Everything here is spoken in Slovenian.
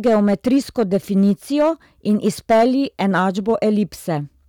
geometrijsko definicijo in izpelji enačbo elipse.